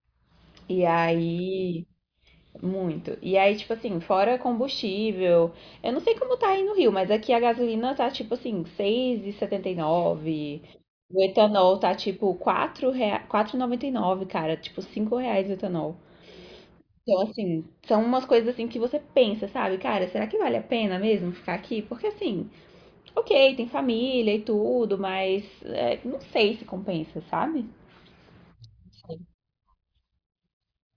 E aí, Muito. E aí, tipo assim, fora combustível. Eu não sei como tá aí no Rio, mas aqui a gasolina tá tipo assim, seis e e setenta e nove O etanol tá tipo 4 rea... quatro e noventa e nove cara. Tipo, 5 reais o etanol. Então, assim, são umas coisas assim que você pensa, sabe? Cara, será que vale a pena mesmo ficar aqui? Porque assim, ok, tem família e tudo, mas é, não sei se compensa, sabe? Sim.